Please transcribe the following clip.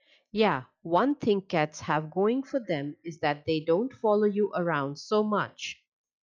Yeah, one thing cats have going for them is that they don't follow you around so much.